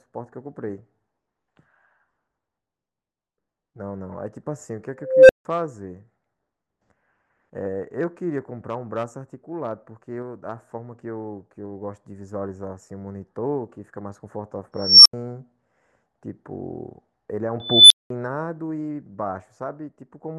suporte que eu comprei. Não, não. Aí, tipo assim, o que é que fazer? Eu queria comprar um braço articulado, porque eu- a forma que eu, que eu gosto de visualizar assim, o monitor, que fica mais confortável mim, tipo, ele é um inclinado e baixo, sabe? Tipo como